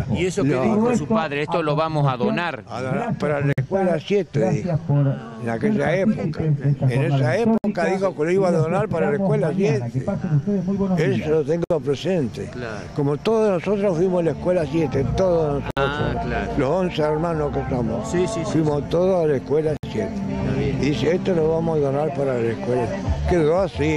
Y eso que dijo su padre, esto lo vamos a donar. para la escuela 7, En aquella época. En esa época dijo que lo iba a donar para la escuela 7 eso lo tengo presente. Como todos nosotros fuimos a la escuela 7, todos ah, nosotros. Los 11 hermanos que somos. Sí, sí, fuimos todos a la escuela 7. Y dice, esto lo vamos a donar para la escuela. Quedó así,